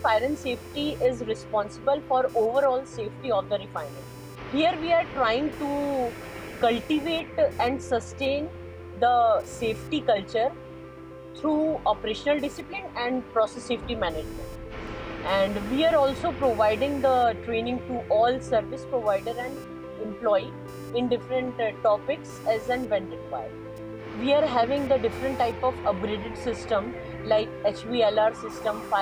fire and safety is responsible for overall safety of the refinery. Here we are trying to cultivate and sustain the safety culture through operational discipline and process safety management. And we are also providing the training to all service provider and employee in different uh, topics as and when required we are having the different type of upgraded system like HVLR system, fire